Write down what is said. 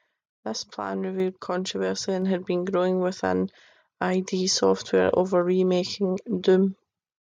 This plan revealed controversy had been growing within id Software over remaking "Doom".